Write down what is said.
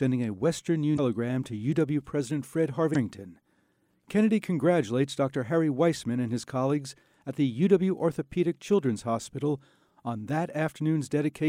sending a Western Union telegram to UW President Fred Harvey Harrington. Kennedy congratulates Dr. Harry Waisman and his colleagues at the UW Orthopedic Children's Hospital on that afternoon's dedication